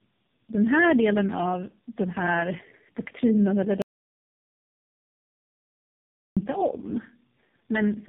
den här delen av den här doktrinen eller den inte om. Men